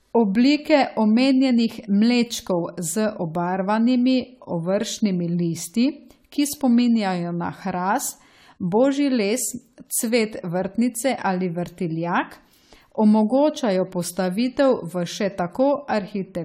Oblike omenjenih mlečkov z obarvanimi ovršnimi listi, ki spominjajo na hrast, božji les, cvet vrtnice ali vrtiljak, omogočajo postavitev v še tako